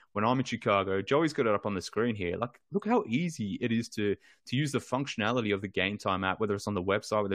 when I'm in Chicago. Joey's got it up on the screen here. Like, look how easy it is to to use the functionality of the Game Time app, whether it's on the website, whether